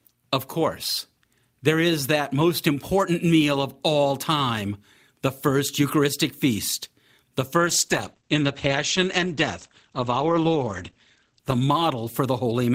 Of course, there is that most important meal of all time, the first Eucharistic feast, the first step in the passion and death of our Lord, the model for the Holy